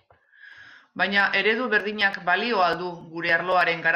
Baina eredu berdinak balio al du gure arloaren